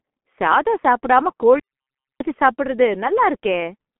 சாதம் சாப்டாம, கோழிய சமைச்சு சாப்டறது நல்லா இருக்கே..